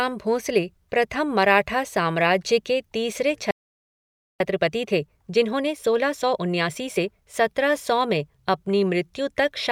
भोंसले प्रथम मराठा साम्राज्य के तीसरे छत्रपति थे, जिन्होंने सोलह सौ उन्यासी से सत्रह सौ में अपनी मृत्यु तक